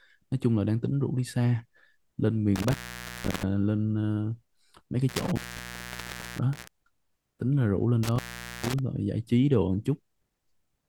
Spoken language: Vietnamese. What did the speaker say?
nói chung là đang tính rủ đi xa lên miền là lên ờ, mấy cái tính là rủ lên gọi giải trí đồ một chút